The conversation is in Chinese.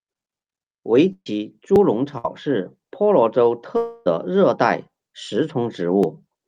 维奇猪笼草是婆罗洲特的热带食虫植物。